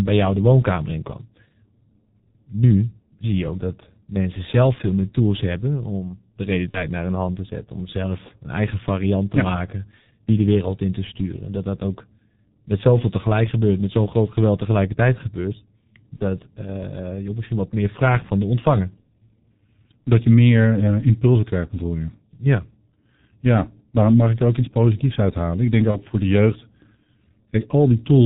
bij jou de woonkamer in kwam. Nu zie je ook dat mensen zelf veel meer tools hebben om de realiteit naar hun hand te zetten. Om zelf een eigen variant te maken die de wereld in te sturen. Dat dat ook met zoveel tegelijk gebeurt, met zo'n groot geweld tegelijkertijd gebeurt, dat eh, je misschien wat meer vraagt van de ontvanger. Dat je meer eh, impulsen krijgt, bedoel je? Ja. Ja, maar mag ik er ook iets positiefs uithalen? Ik denk ook voor de jeugd. Kijk, al die tools